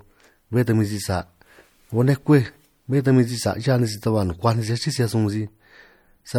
bé ta min si sa' 'ngo nej kwej bé ta min si sa' cha nej sij, ta ba nukuaj nej sij aché 'hiaj sun sij sani